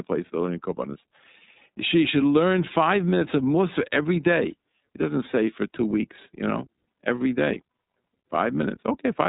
of places to learn korbanos. She should learn five minutes of Mussar every day. It doesn't say for two weeks, you know, every day. Five minutes. Okay, five